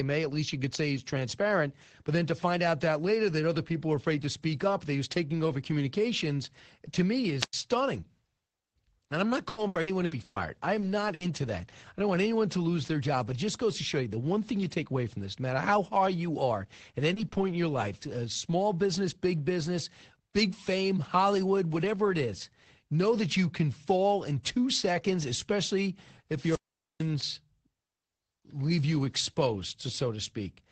may. At least you could say he's transparent. But then to find out that later that other people were afraid to speak up, that he was taking over communications, to me is stunning. And I'm not calling for anyone to be fired. I am not into that. I don't want anyone to lose their job. But it just goes to show you the one thing you take away from this, no matter how high you are at any point in your life, uh, small business, big business, big fame, Hollywood, whatever it is, know that you can fall in two seconds, especially if actions leave you exposed, so to speak.